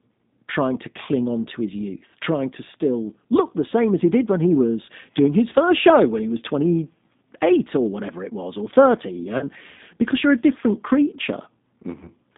trying to cling on to his youth, trying to still look the same as he did when he was doing his first show when he was 28 or whatever it was, or 30. And because you're a different creature. Mm-hmm.